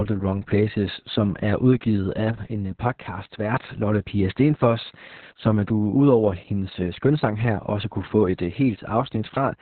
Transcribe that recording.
the Wrong Places, som er udgivet af en øh, podcast vært, Lotte Pia Stenfoss, som øh, du udover hendes øh, skønsang her også kunne få et helt afsnit fra